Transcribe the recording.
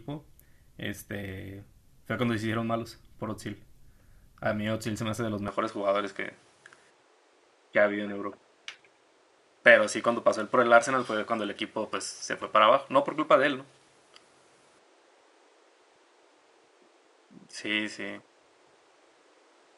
equipo, este, fue cuando se hicieron malos por Özil. A mí Özil se me hace de los mejores jugadores que, que ha habido en Europa. Pero sí, cuando pasó él por el Arsenal fue cuando el equipo pues se fue para abajo. No por culpa de él, ¿no? Sí, sí.